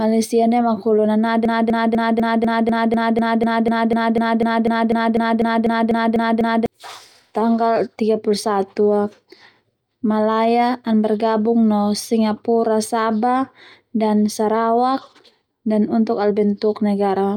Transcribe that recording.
Malaysia ndia makhulun a nade tanggal tiga puluh satu a Malaya ana bergabung no Singapura Sabah dan sarawak dan untuk ala bentuk negara